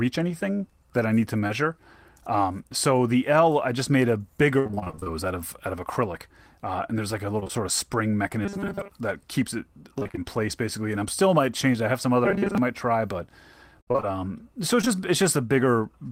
reach anything that I need to measure. Um, so the L, I just made a bigger one of those out of out of acrylic, uh, and there's like a little sort of spring mechanism in it that that keeps it like in place basically. And I'm still might change. I have some other ideas I might try, but but um, so it's just it's just a bigger